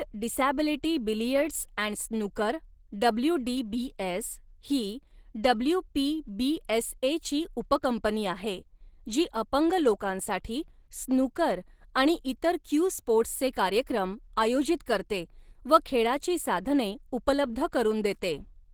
Disability Billiards and Snooker WDBS ही डब्ल्यूपीबीएसएची उपकंपनी आहे, जी अपंग लोकांसाठी स्नूकर आणि इतर क्यू स्पोर्ट्सचे कार्यक्रम आयोजित करते व खेळाची साधने उपलब्ध करून देते.